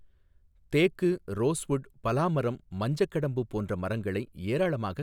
தேக்கு, ரோஸ்வுட், பலா மரம், மஞ்சக்கடம்பு போன்ற மரங்களை ஏராளமாகக்